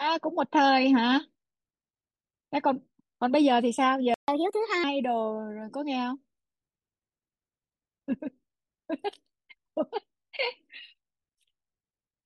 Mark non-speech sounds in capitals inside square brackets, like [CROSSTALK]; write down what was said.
à, cũng một thời hả thế còn còn bây giờ thì sao giờ Hiếu thứ hai đồ rồi có nghe không [LAUGHS]